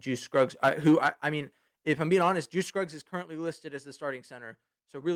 Juice Scruggs, who I, I mean, if I'm being honest, Juice Scruggs is currently listed as the starting center. So